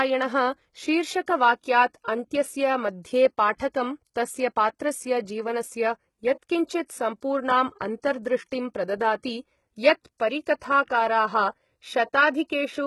नारायणः शीर्षकवाक्यात् अन्त्यस्य मध्ये पाठकं तस्य पात्रस्य जीवनस्य यत्किञ्चिद् सम्पूर्णाम् अन्तर्दृष्टिं प्रददाति यत् परिकथाकाराः शताधिकेषु